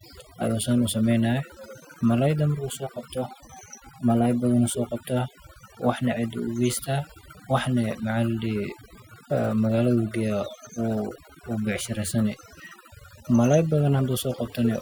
u sameynayaa. Malaayga marka uu soo qabto, malaay badan buu soo qabtaa, waxna cidda ayuu geystaa, waxna magaalada ayuu geeyaa oo ku baayacmushtaraa. Malaay badan hadduu soo qabtana,